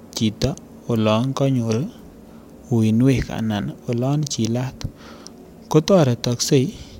chito olon kanyor uinwek anan olon chilat ko toretokse